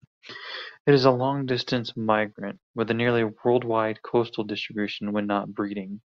It is a long-distance migrant, with a nearly worldwide coastal distribution when not breeding.